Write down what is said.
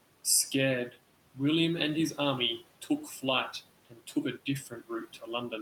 Scared, William and his army took flight and took a different route to London.